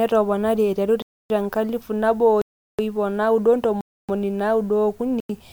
netopone aiterru tenkalifu nabo o ip naaudo ontomoni naaudo ookuni